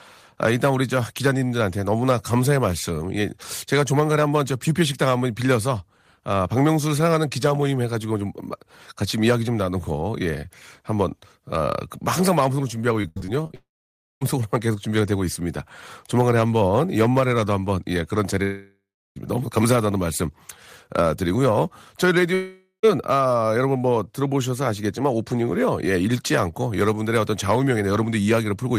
아, 일단 우리 저 기자님들한테 너무나 감사의 말씀. 예, 제가 조만간에 한번 저 뷔페 식당 한 번 빌려서 아, 박명수를 사랑하는 기자 모임 해가지고 좀 같이 이야기 좀 나누고 예, 한번 아, 그 항상 마음속으로 준비하고 있거든요. 마음속으로만 계속 준비가 되고 있습니다. 조만간에 한번 연말에라도 한번 예 그런 자리를 하겠습니다. 너무 감사하다는 말씀 아, 드리고요. 저희 라디오 쇼는 아 여러분 뭐 들어보셔서 아시겠지만 오프닝을요 예 읽지 않고 여러분들의 어떤 좌우명이나 여러분들 이야기를 풀고